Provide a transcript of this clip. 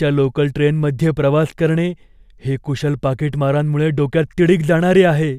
Local ट्रेनमध्ये प्रवास करणे हे कुशल पाकीटमारांमुळे डोक्यात तिडीक जाणारे आहे.